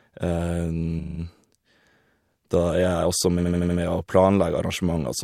da er jeg også med og planlegger arrangementer